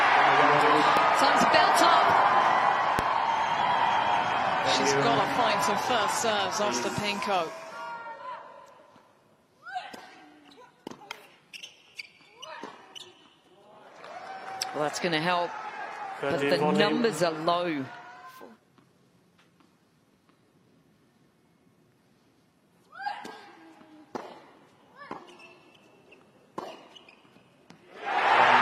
She's got to find some first serves, Ostapenko. Well, that's going to help. But the numbers are low.